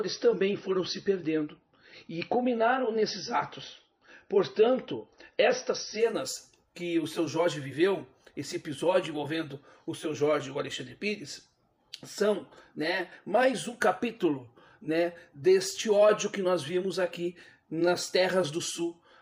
também foram se perdendo e culminaram nesses atos. Portanto, estas cenas que o seu Jorge viveu, esse episódio envolvendo o seu Jorge e o Alexandre Pires, são né, mais um capítulo né, deste ódio que nós vimos aqui nas terras do sul,